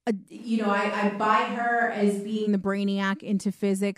uh, you know, I, I buy her as being the brainiac into physics